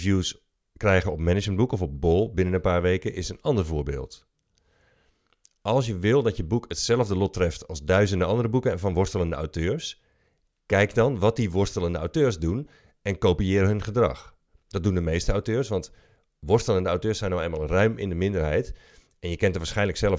reviews krijgen op Managementboek of op Bol binnen een paar weken is een ander voorbeeld. Als je wil dat je boek hetzelfde lot treft als duizenden andere boeken en van worstelende auteurs, kijk dan wat die worstelende auteurs doen en kopieer hun gedrag. Dat doen de meeste auteurs, want worstelende auteurs zijn nou eenmaal ruim in de minderheid en je kent er waarschijnlijk zelf